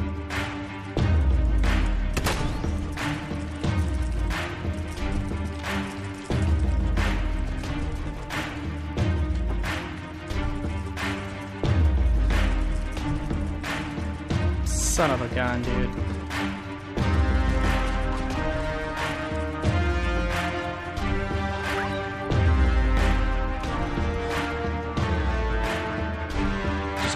Son of a gun, dude. Just